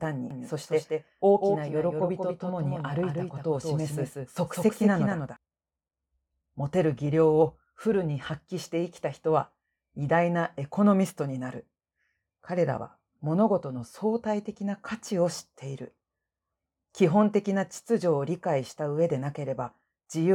胆に、そして大きな喜びと共に歩いたことを示す即席なのだ。持てる技量をフルに発揮して生きた人は偉大なエコノミストになる。彼らは物事の相対的な価値を知っている。基本的な秩序を理解した上でなければ自由